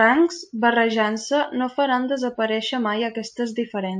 rangs, barrejant-se, no faran desaparèixer mai aquestes